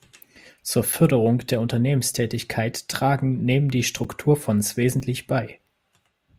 Zur Förderung der Unternehmenstätigkeittragen nehmen die Strukturfonds wesentlich bei.